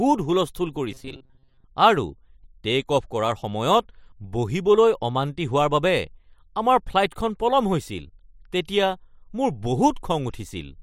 বহুত হুলস্থুল কৰিছিল আৰু টে’ক-অফ কৰাৰ সময়ত বহিবলৈ অমান্তি হোৱাৰ বাবে আমাৰ ফ্লাইটখন পলম হৈছিল তেতিয়া মোৰ বহুত খং উঠিছিল।